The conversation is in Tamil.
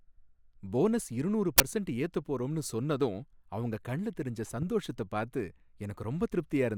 போனஸ் இருநூறு பர்சண்ட் ஏத்த போறோம்னு சொன்னதும் அவங்க கண்ணுல தெரிஞ்ச சந்தோஷத்தப் பார்த்து எனக்கு ரொம்ப திருப்தியா